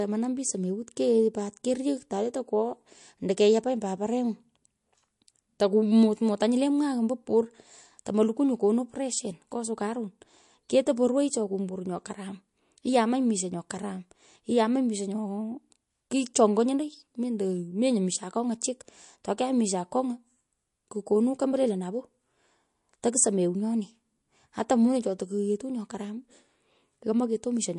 tomo nom pich somewut keoi pat keryogh ta le tokwogh ando keyapanyi pat parenyo, takumutmata nyu le mwagh ambo por tumo lukwu nyo konu preshen nyo sukarun keto perwoicho kumbur nyu karam lyumanyi misho nyo karam, iyumanyi misho nyo kichonyonyonoi mendo misho akonga chik. To kyaam misho akonga ku konu kombolelyo napoo, takusomeu nyoni. Ata monecho toku yetui nyo karam keto misho